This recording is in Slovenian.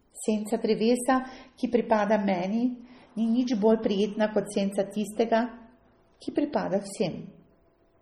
Senca drevesa, ki pripada meni, ni nič bolj prijetna kot senca tistega, ki pripada vsem.